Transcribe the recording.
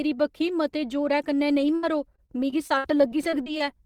मेरी बक्खी मते जोरै कन्नै नेईं मारो। मिगी सट्ट लग्गी सकदी ऐ।